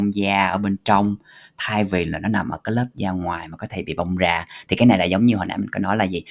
trong da, ở bên trong thay vì là nó nằm ở cái lớp da ngoài mà có thể bị bong ra thì cái này là giống như hồi nãy mình có nói là gì